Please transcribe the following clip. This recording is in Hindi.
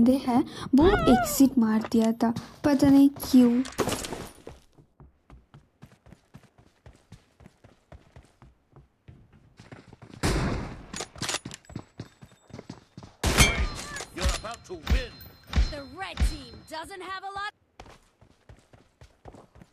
बंदे है वो एक सीट मार दिया था पता नहीं क्यों doesn't have a lot